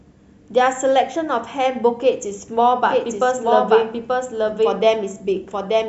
their selection of hand bouquets is small but people's loving for them is big